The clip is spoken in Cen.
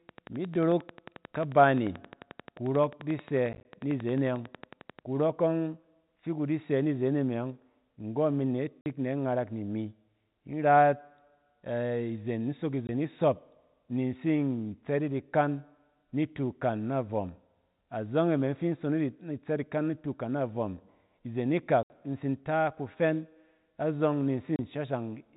imi dorok kaba ne kurↄk di sɛ nizene meng, nggↄ min ne atik nɛ ngarak ni mi. In rat izen in sok izen isↄp ni in tsin tsɛt yit ikan nitu kan na vom. Azↄng e me ↄng fi in sonong yit ni tsɛt ikan ni itu kan na vom. Izen ikak in tsin tat kufɛn azↄng ni in tsin shashang